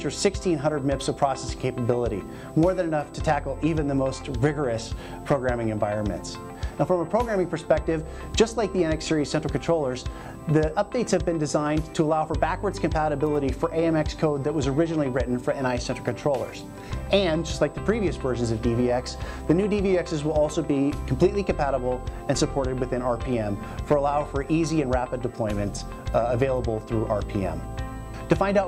1600 MIPS of processing capability, more than enough to tackle even the most rigorous programming environments. Now from a programming perspective, just like the NX series central controllers, the updates have been designed to allow for backwards compatibility for AMX code that was originally written for NI central controllers. And just like the previous versions of DVX, the new DVXs will also be completely compatible and supported within RPM for allow for easy and rapid deployments uh, available through RPM. To find out